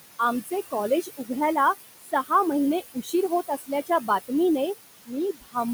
आमचे कॉलेज उघडायला सहा महिने उशीर होत असल्याच्या बातमीने मी भांबावून